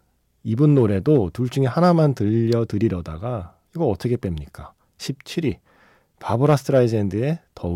이분 노래도 둘 중에 하나만 들려드리려다가 이거 어떻게 뺍니까? 17위 바보라 스트라이젠드의 The